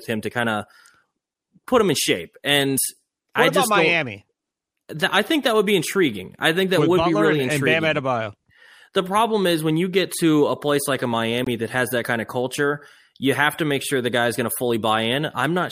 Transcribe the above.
him to kind of put him in shape. And what I just Miami. Th- I think that would be intriguing. I think that with would Butler be really and, intriguing. And Bam Adebayo. The problem is when you get to a place like a Miami that has that kind of culture, you have to make sure the guy's going to fully buy in. I'm not